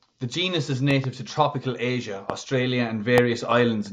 The genus is native to tropical Asia, Australia, and various islands in the